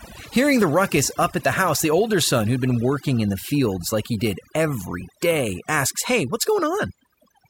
Hearing the ruckus up at the house, the older son, who'd been working in the fields like he did every day, asks, Hey, what's going on?